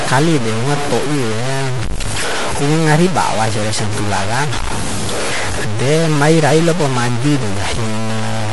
sakali ede unga to'i de unga ngari bawa sih ele santula ka de mai rai lopo maju de nggahi mu